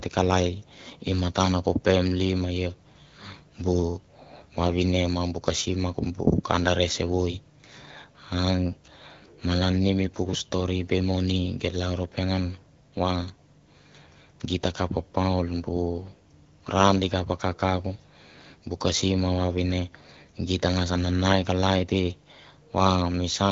kalai i matan ko pamli ma ia bu vavine ma bu kasi. ma bu kanndare sevoi. A malan ni puk stori be mo ni geit larlro pengan va geit ta kap pa paui bu ra di kap kakauk. bu kasi ma vavine git ta ngas nanai kalai te va mmisa